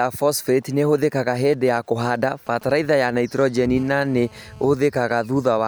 phosphate nĩĩhũthĩkaga hĩndĩ ya kũhanda bataraitha ya naitrojeni nanĩ hũthĩkaga thutha wa